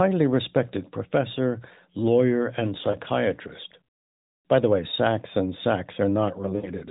highly respected professor, lawyer, and psychiatrist. By the way, Sacks and Saks are not related